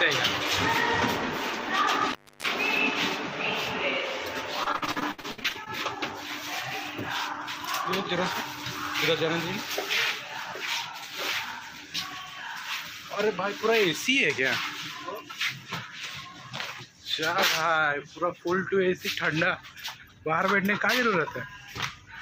हैं यार लोग जरा जरा जाना जी अरे भाई पूरा एसी है क्या अच्छा भाई पूरा फुल टू एसी ठंडा बाहर बैठने का जरूरत है